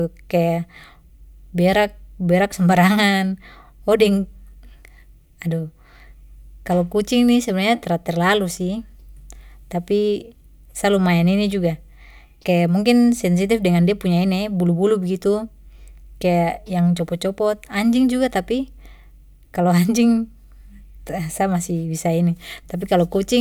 kaya berak, berak sembarangan. Oh, deng, aduh, kalo kucing ini sebenarnya tra terlalu sih, tapi sa lumayan ini juga, kaya mungkin sensitif dengan dia punya ini e, bulu-bulu begitu, kaya yang copot-copot. Anjing juga tapi kalo anjing sa masih bisa ini, tapi kalo kucing.